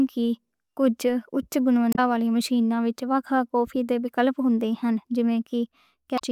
اچھی گنوتا والی مشیناں وچ وکھ وکھ کوفی دے وِکلپ ہوندے ہن۔ جیویں کہ کیپچینو،